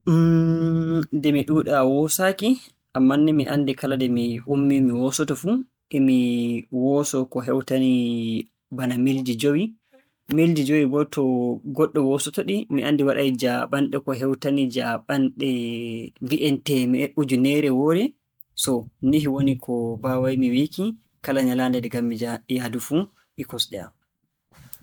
Hmn, nde mi ɗuuɗaa woosaaki ammaa ni mi kala nde mi ummii mi woosoto fuu, e mi woosoo ko heewtani milji jowi. Milji jowi boo to goɗɗo woosoto-ɗi mi anndi waɗay jaaɓanɗe ko heewtani jaaɓanɗe mbi'en teeme- ujuneere woore. So nihi woni ko mbaaway-mi wiiki kala nyalaande nde ngaɗ-mi jah- yahdu fuu e kosɗe am.